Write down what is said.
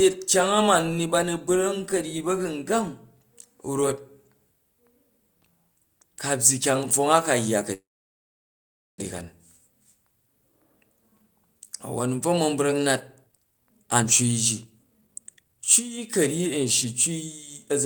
yet kyang ma ni ni ba nu brang ka̱ryyi ba̱gangang rot ka byyi kyang a ka yya ka̱ryyi ka ni, a̱win n bab man brak nat an cai ji, cui ka̱ryyi n shyi cui